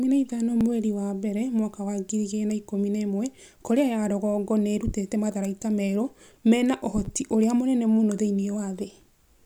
na ithano mweri wa mbere mwaka wa ngiri igĩrĩ na ikũmi na ĩmwe Korea ya rũgongo nĩ ĩrutĩte matharaita merũ mena ũhoti ũrĩa mũnene mũno thĩinĩ wa thĩ.'